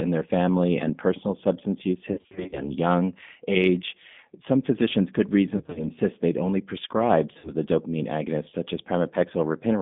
in their family and personal substance use history and young age, some physicians could reasonably insist they'd only prescribe some of the dopamine agonists, such as pramipexole or ropinirole,